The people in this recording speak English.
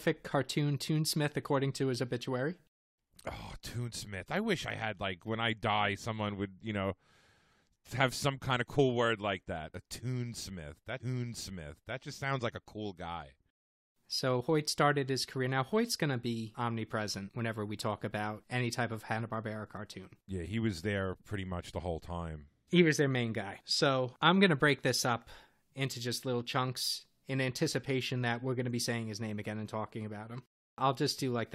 cartoon tunesmith, according to his obituary. Oh, tunesmith! I wish I had like when I die, someone would you know have some kind of cool word like that. A tunesmith. That just sounds like a cool guy. So Hoyt started his career. Now Hoyt's going to be omnipresent whenever we talk about any type of Hanna-Barbera cartoon. Yeah, he was there pretty much the whole time. He was their main guy. So I'm going to break this up into just little chunks in anticipation that we're going to be saying his name again and talking about him. I'll just do like the